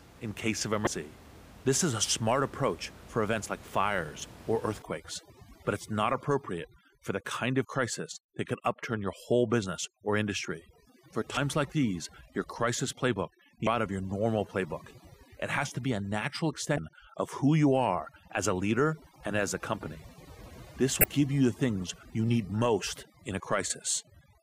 in case of emergency. This is a smart approach for events like fires or earthquakes, but it's not appropriate for the kind of crisis that can upturn your whole business or industry. For times like these, your crisis playbook out of your normal playbook. It has to be a natural extension of who you are as a leader and as a company. This give you the things you need most in a crisis